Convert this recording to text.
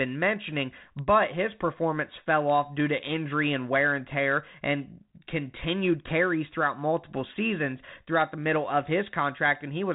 been mentioning, but his performance fell off due to injury and wear and tear and continued carries throughout multiple seasons throughout the middle of his contract, and he was